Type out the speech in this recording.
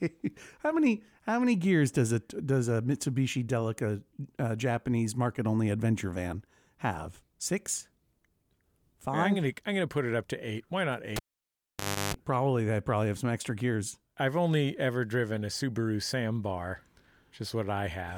how many how many gears does a does a Mitsubishi Delica uh, Japanese market only adventure van have? Six, five. I'm gonna I'm gonna put it up to eight. Why not eight? eight. Probably they probably have some extra gears. I've only ever driven a Subaru Sambar, which is what I have.